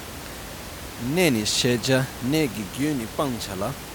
neni sheja negi gyuni pangchala,